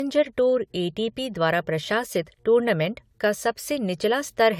challenger tour A T P द्वारा प्रशासित tournament का सबसे निचला स्तर